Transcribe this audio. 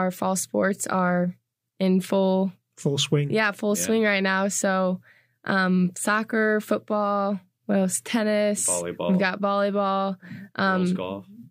fall sports are in full full swing. Yeah, full yeah. swing right now. So, um, soccer, football, what else? Tennis. Volleyball. We've got volleyball. Um, girls golf